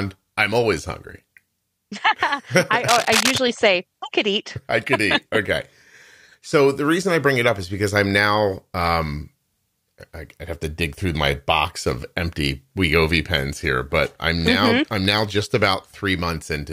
"I'm always hungry." I, oh, I usually say, "I could eat." I could eat. Okay. So the reason I bring it up is because I'm now um, I, would have to dig through my box of empty Wegovy pens here, but I'm now mm-hmm. I'm now just about three months into